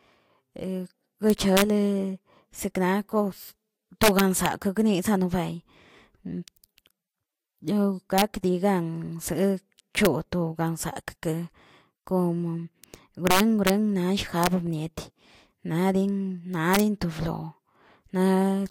guchale sekna kos to gansak gni' sanobay, yog' gak digan se choto gan sakkə, komo bruen bruen yijab miet, na din nadin to rflo naꞌ